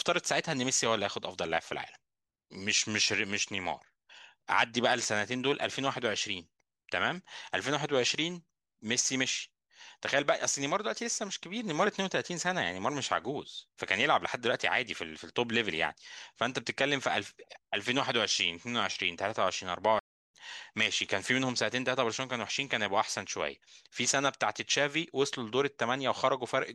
هنفترض ساعتها ان ميسي هو اللي هياخد افضل لاعب في العالم مش مش مش نيمار عدي بقى السنتين دول 2021 تمام 2021 ميسي مشي تخيل بقى اصل نيمار دلوقتي لسه مش كبير نيمار 32 سنه يعني نيمار مش عجوز فكان يلعب لحد دلوقتي عادي في ال- في التوب ليفل يعني فانت بتتكلم في الف... 2021 22 23 24 ماشي كان في منهم سنتين ثلاثه برشلونه كانوا وحشين كان يبقوا احسن شويه في سنه بتاعت تشافي وصلوا لدور الثمانيه وخرجوا فرق